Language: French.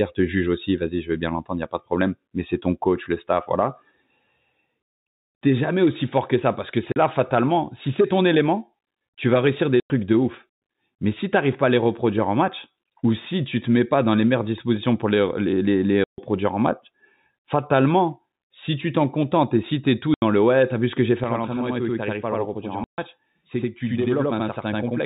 te juge aussi, vas-y, je vais bien l'entendre, il n'y a pas de problème, mais c'est ton coach, le staff, voilà. T'es jamais aussi fort que ça, parce que c'est là, fatalement, si c'est ton élément, tu vas réussir des trucs de ouf. Mais si t'arrives pas à les reproduire en match, ou si tu te mets pas dans les meilleures dispositions pour les, les, les reproduire en match, fatalement, si tu t'en contentes et si t'es tout dans le ouais, t'as vu ce que j'ai fait à l'entraînement et tout et que tu t'arrives pas à le reproduire en match, c'est que tu développes un certain complexe.